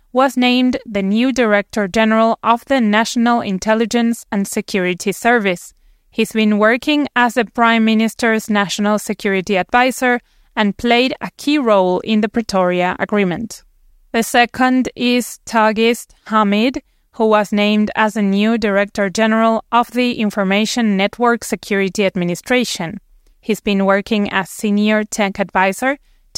was named the new Director General of the National Intelligence and Security Service. He's been working as the Prime Minister's National Security Advisor and played a key role in the Pretoria Agreement. The second is Tigist Hamid, who was named as the new Director General of the Information Network Security Administration. He's been working as Senior Tech Advisor